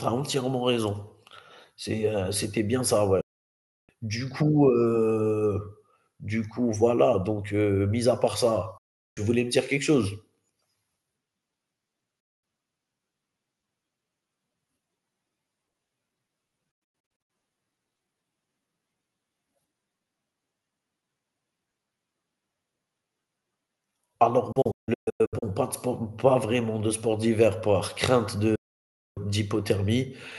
entièrement raison. C'est, heu, c'était bien ça, ouais. Du coup, heu, du coup, voilà, donc heu, mis à part ça, tu voulais me dire quelque chose? Alors bon, le bon, pas de sport pas vraiment de sport d'hiver par crainte de d'hypothermie,